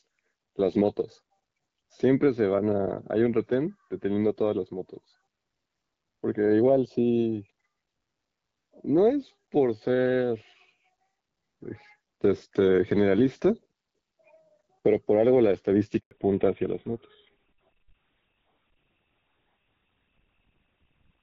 las motos. Siempre se van a... Hay un retén deteniendo a todas las motos. Porque igual sí... No es por ser este, generalista, pero por algo la estadística apunta hacia las motos.